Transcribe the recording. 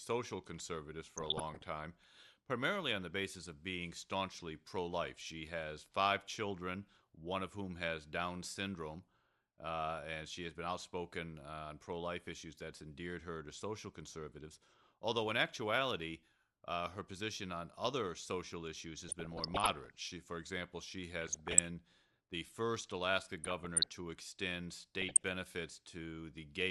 social conservatives for a long time, primarily on the basis of being staunchly pro life. She has five children, one of whom has Down syndrome, uh, and she has been outspoken uh, on pro life issues that's endeared her to social conservatives. Although, in actuality, uh, her position on other social issues has been more moderate. She, for example, she has been the first Alaska governor to extend state benefits to the gay